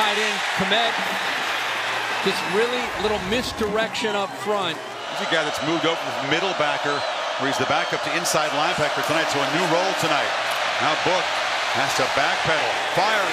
tight end, Kmet. Just really little misdirection up front. He's a guy that's moved over from middle backer He's the backup to inside linebacker tonight, so a new role tonight. Now Book has to backpedal, fires